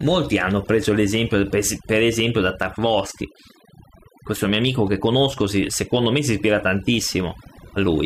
molti hanno preso l'esempio, per esempio, da Tarkovsky. Questo mio amico che conosco, secondo me si ispira tantissimo a lui,